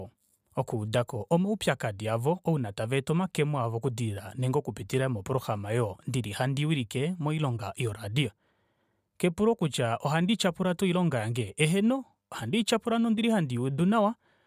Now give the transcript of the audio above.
okuudako omaupyakadi aavo ouna tavaeta omakemo aavo oku dilila nenge okupitila moprograma aayo ndili hadi wilike moilonga yoradio. Kepulo kutya ohandi tyapula tuu oilonga yange? Eheno ohandi ityapula nondili handi yuudu nawa